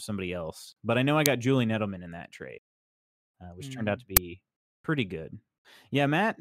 somebody else. But I know I got Julian Edelman in that trade, uh, which mm. turned out hmm. to be pretty good. Yeah, Matt.